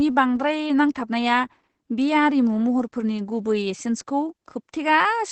बांद्राय नांथाबनाया बे आरिमु महरफोरनि गुबै एसेन्सखौ खोबथेगासिनो